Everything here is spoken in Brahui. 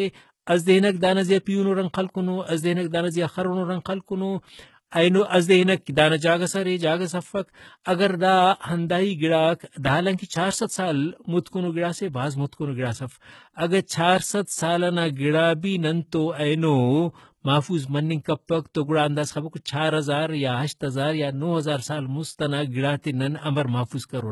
اسہ دے ہنک دانا زیہا پیہنو رنگ خلکنو اسہ دے ہنک دانا زیہا خرۤنو رنگ خلکنو اینو اسہ دے ہنک دانا جاگہس ارے جاگہس افک اگر دا ہندا ہی گڑاک دا حالانکہ چھار صد سال مُتکنو گڑاسے بھاز متکنو گڑاس اف۔ اگہ چھار صد سال ئنا گڑا بھی ننتو اینو محفوظ مننگ کپک تو گڑا اندازہ کبو کہ چھار ہزار یا ہشت ہزار یا نہہ ہزار سال مست ئنا گڑا تے نن ہمر محفوظ کرون۔